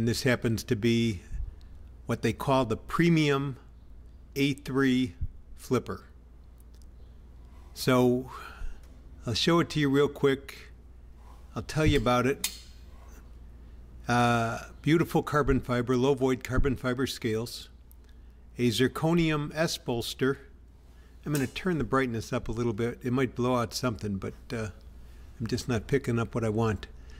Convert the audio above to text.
this happens to be what they call the premium A3 flipper. So I'll show it to you real quick. I'll tell you about it. Uh, beautiful carbon fiber, low void carbon fiber scales, a zirconium S bolster. I'm going to turn the brightness up a little bit. It might blow out something, but uh, I'm just not picking up what I want.